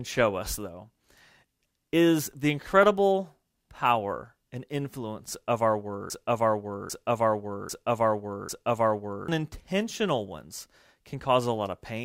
show us, though, is the incredible power and influence of our words. unintentional ones, can cause a lot of pain,